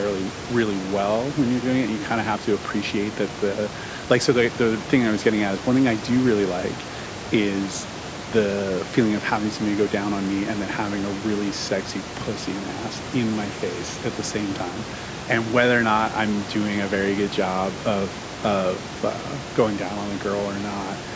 necessarily really well when you're doing it. You kind of have to appreciate that the like. So the the thing I was getting at is one thing I do really like is the feeling of having somebody go down on me and then having a really sexy pussy and ass in my face at the same time, and whether or not I'm doing a very good job of of uh, going down on the girl or not,